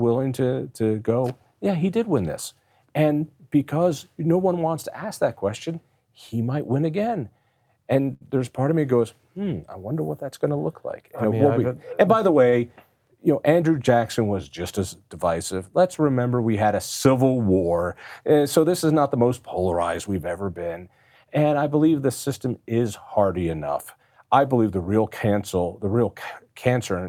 willing to, to go, yeah, he did win this. And because no one wants to ask that question, he might win again. And there's part of me goes, hmm, I wonder what that's going to look like. And, I mean, we, and by the way, you know, Andrew Jackson was just as divisive. Let's remember we had a civil war. And eh, so this is not the most polarized we've ever been. And I believe the system is hardy enough. I believe the real cancel, the real cancer